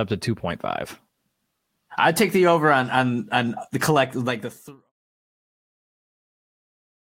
up to 2.5. I take the over on on on the collect like the th- over two and a half for the whole defensive line.